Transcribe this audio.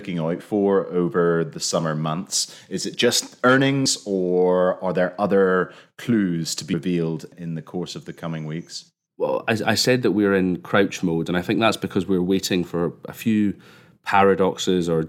looking out for over the summer months? Is it just earnings, or are there other clues to be revealed in the course of the coming weeks? well, I, I said that we're in crouch mode, and I think that's because we're waiting for a few paradoxes or